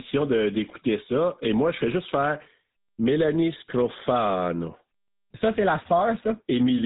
mission d'écouter ça. Et moi, je vais juste faire Mélanie Scrofano. Ça, c'est la sœur, ça? Émilie.